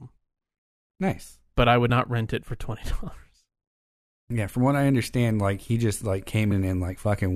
Nice but I would not rent it for twenty dollars. Yeah, from what I understand, like he just like came and then like fucking